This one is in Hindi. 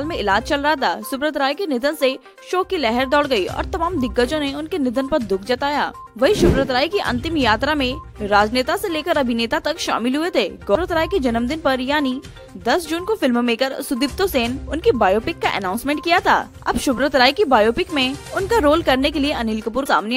में इलाज चल रहा था सुब्रत राय के निधन से शोक की लहर दौड़ गई और तमाम दिग्गजों ने उनके निधन पर दुख जताया वही सुब्रत राय की अंतिम यात्रा में राजनेता से लेकर अभिनेता तक शामिल हुए थे सुब्रत राय के जन्मदिन पर यानी 10 जून को फिल्म मेकर सुदीप्तो सेन उनकी बायोपिक का अनाउंसमेंट किया था अब सुब्रत राय की बायोपिक में उनका रोल करने के लिए अनिल कपूर सामने